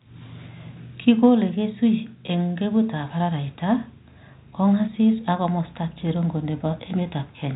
kigolei kasyu eng' ngeguutap araraita, kong'asis ak komostap cherongo nebo emetap Kenya